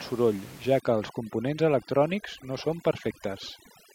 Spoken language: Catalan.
soroll, ja que els components electrònics no són perfectes.